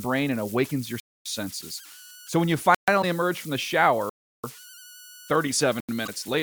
brain and awakens your senses. So when you finally emerge from the shower 37 minutes